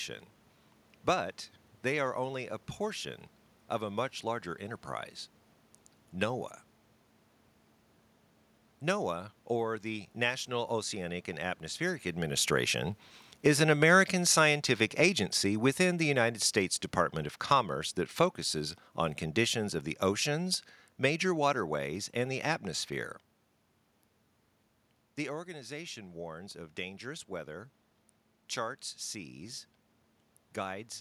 But they are only a portion of a much larger enterprise NOAA. NOAA, or the National Oceanic and Atmospheric Administration, is an American scientific agency within the United States Department of Commerce that focuses on conditions of the oceans, major waterways, and the atmosphere. The organization warns of dangerous weather, charts seas, guides